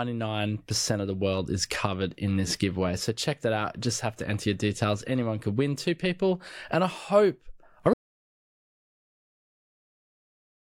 99% of the world is covered in this giveaway. So check that out. Just have to enter your details. Anyone could win, two people. And I hope, I